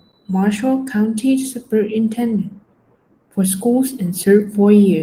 Marshall County Superintendent of Schools and served four years.